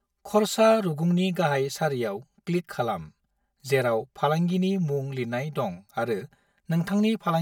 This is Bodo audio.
खरसा रुगुंनि गाहाइ सारियाव क्लिक खालाम जेराव फालांगिनि मुं लिरनाय दं आरो नोंथांनि